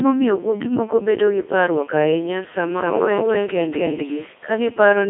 emomiyo guogi moko bedo gi parruok ahinya sama owegi kendgi ka giparo